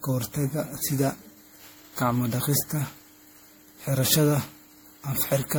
ka hortagga sida gacmo-dhaqashada, xirashada af-xirka,